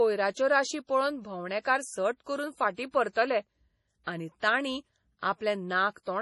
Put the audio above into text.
कोयराच्यो राशी पळोवन भोवंडेकार सट करून फाटीं परतले आनी ताणीं आपलें नाक तोंड